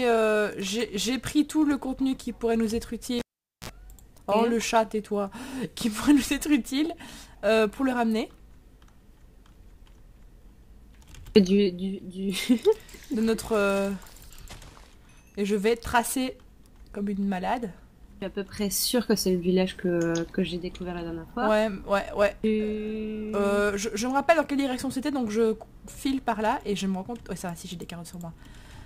j'ai pris tout le contenu qui pourrait nous être utile. Oh, le chat et toi. Qui pourrait nous être utile. Euh, pour le ramener. Du, du, du... de notre... Euh, et je vais tracer comme une malade. Je suis à peu près sûr que c'est le village que, j'ai découvert la dernière fois. Ouais, ouais, ouais. Euh, je, me rappelle dans quelle direction c'était, donc je file par là et je me rends compte... Ouais, ça va, si j'ai des carottes sur moi.